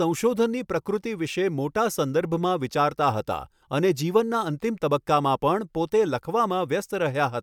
સંશોધનની પ્રકૃતિ વિશે મોટા સંદર્ભમાં વિચારતા હતા અને જીવનના અંતિમ તબક્કામાં પણ પોતે લખવામાં વ્યસ્ત રહ્યા